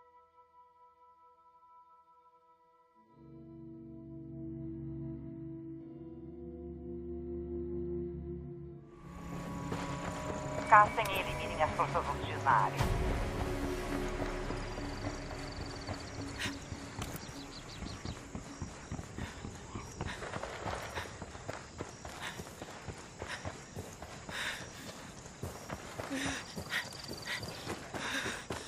castagne e elimini a scorso funzionario.